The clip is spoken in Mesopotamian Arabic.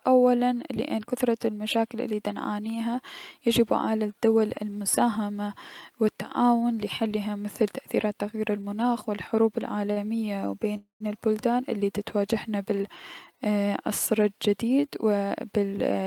اولا لأن كثرة المشاكل الي دنعانيها، يجب على الدول المساهمة و التعاون لحلها مثل تأثيرات تغيير المناخ و الحروب العالمية بين البلدان الي دتواجهنا ب اي- العصر الجديد و ب اي-